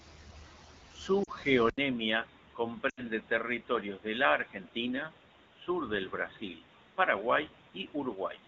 Su geonemia comprende territorios de la Argentina, sur del Brasil, Paraguay, y Uruguay.